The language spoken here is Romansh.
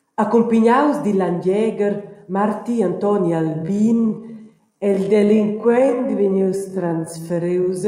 Accumpignaus dil langegher Marti Antoni Albin ei il delinquent vegnius transferius